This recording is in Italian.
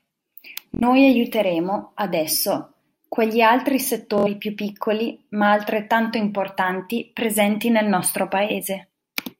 Noi aiuteremo, adesso, quegli altri settori più piccoli ma altrettanto importanti presenti nel nostro paese.